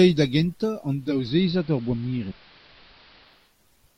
dezhi da gentañ an daou zeiziad hor boa miret.